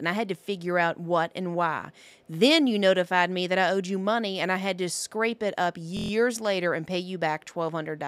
and I had to figure out what and why. Then you notified me that I owed you money and I had to scrape it up years later and pay you back $1,200.